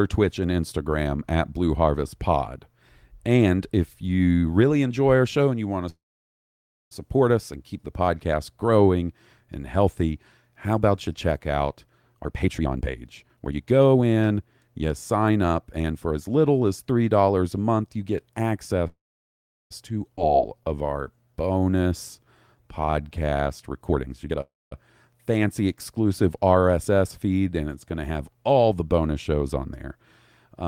Twitch, and Instagram at Blue Harvest Pod. And if you really enjoy our show and you want to support us and keep the podcast growing and healthy, how about you check out our Patreon page where you go in, you sign up, and for as little as $3 a month, you get access to all of our bonus podcast recordings. You get a fancy exclusive RSS feed, and it's going to have all the bonus shows on there.